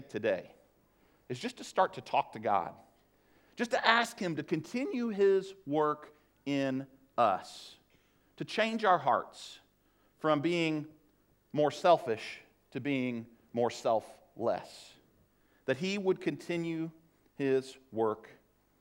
today is just to start to talk to God, just to ask Him to continue His work in us, to change our hearts from being more selfish to being more selfless, that He would continue His work